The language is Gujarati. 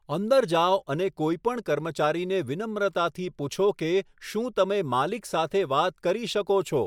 અંદર જાઓ અને કોઈ પણ કર્મચારીને વિનમ્રતાથી પૂછો કે શું તમે માલિક સાથે વાત કરી શકો છો.